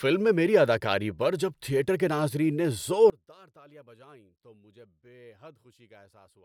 film میں میری اداکاری پر جب تھیٹر کے ناظرین نے زور دار تالیاں بجائیں تو مجھے بے حد خوشی کا احساس